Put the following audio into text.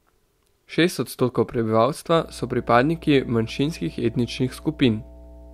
Šest odstotkov prebivalstva so pripadniki manjšinskih etničnih skupin.